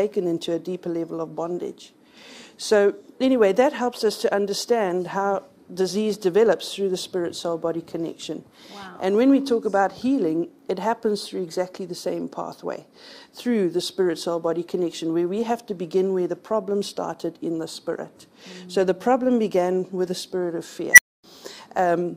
taken into a deeper level of bondage. So, anyway, that helps us to understand how disease develops through the spirit soul body connection. Wow. And when we talk about healing, it happens through exactly the same pathway through the spirit soul body connection, where we have to begin where the problem started in the spirit. Mm. So the problem began with a spirit of fear. Um,